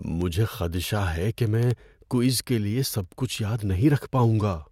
مجھے خدشہ ہے کہ میں کوئز کے لیے سب کچھ یاد نہیں رکھ پاؤں گا۔